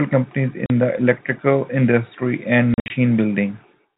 companies in the electrical industry and machine building.